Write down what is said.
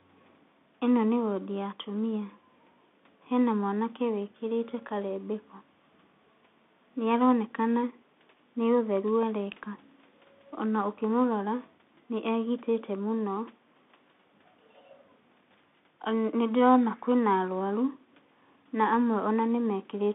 Ĩno nĩ wondi ya atumia. Hena mwanake wĩkĩrĩte karembeko, nĩ aronekana nĩ ũtheru areka. O na ũkĩmũrora, nĩ egitĩte mũno. Nĩ ndĩrona kwĩna arwaru na amwe o na nĩ mekĩrĩtwo